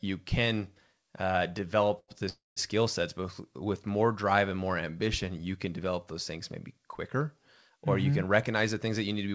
You can uh, develop the skill sets, but with more drive and more ambition, you can develop those things maybe quicker, or mm-hmm. you can recognize the things that you need to be